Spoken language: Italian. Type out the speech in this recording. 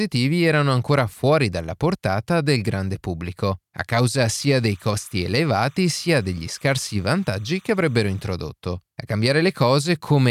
dispositivi erano ancora fuori dalla portata del grande pubblico, a causa sia dei costi elevati sia degli scarsi vantaggi che avrebbero introdotto. A cambiare le cose, come